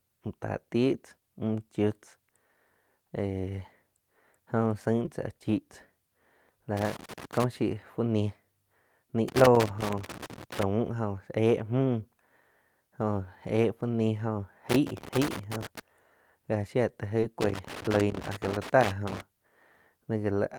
uhm táh ti chaá uin chiu tzá éh jóh zain tsáh áh chih láh kóh shiu fu nih naig loh jo raum éh müh jóh éh fu níh jo aig aig óh ga sia taig aig cuig loi naum áh jáh lá taá jóh al gáh la